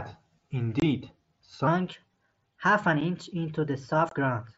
indeed, sunk half an inch into the soft ground.